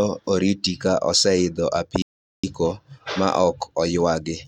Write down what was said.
oriti ka oseidho apiko ma ok oywagi